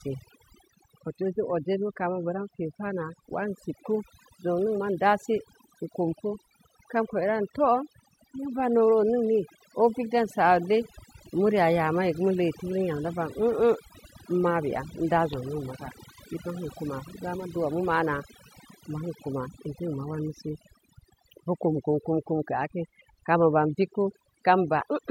see, buteu mu odjed mu kaaw bid bura mu pireu paan waa n sitku, zong ningn ma n daa si, n kumku, kamko ira ban too, neng vando reu oo ningni? Oo vig dan saa odle, marya yaa mai mu leui tigeulu geu nyam da ban nm nm, n maabeya, ndaa zongn ningn ma ga, bid ba kin kuma, za’ ma dua mu ma’na makin kuma, in teun ma walmu see, bu kum kum kum kum kaa kin, kaw bub a n vigka, kam buba,